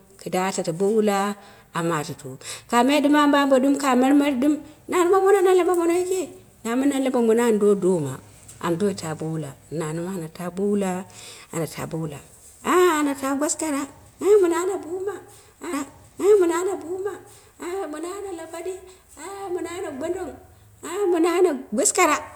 ƙɨda a tato bo wula a ma tito, kamai dɨm ambo ambo ɗɨm ka marmari ɗɨm. Nani na lambe mono yika nani kɨm na lambe mon an doo dooma amu do ta bo wula manima ane ta bo wula, ana ta bo wula anh ana ta gwaskara anhh mono ana buma, kai mono ana anhl: mono ana lapaɗi, anh mono ana gondon, anh mono ana gwaskara